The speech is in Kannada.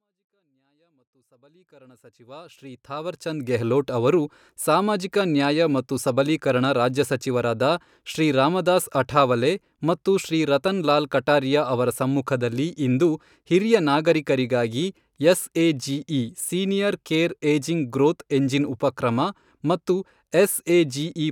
ಸಾಮಾಜಿಕ ನ್ಯಾಯ ಮತ್ತು ಸಬಲೀಕರಣ ಸಚಿವ ಶ್ರೀ ಥಾವರ್ಚಂದ್ ಗೆಹ್ಲೋಟ್ ಅವರು ಸಾಮಾಜಿಕ ನ್ಯಾಯ ಮತ್ತು ಸಬಲೀಕರಣ ರಾಜ್ಯ ಸಚಿವರಾದ ಶ್ರೀ ರಾಮದಾಸ್ ಅಠಾವಲೆ ಮತ್ತು ಶ್ರೀ ರತನ್ ಲಾಲ್ ಕಟಾರಿಯಾ ಅವರ ಸಮ್ಮುಖದಲ್ಲಿ ಇಂದು ಹಿರಿಯ ನಾಗರಿಕರಿಗಾಗಿ SAGE senior care ageing growth engine ಉಪಕ್ರಮ ಮತ್ತು ಎಸ್ಎಜಿಇ